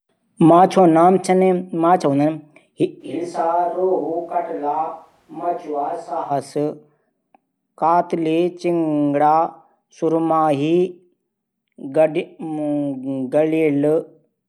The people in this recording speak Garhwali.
नीला पीला लाल हरा बैंगनी सफेद गुलाबी जामुनी